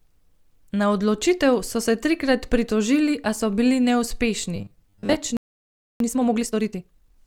Na odločitev so se trikrat pritožili, a so bili neuspešni: "Več nismo mogli storiti.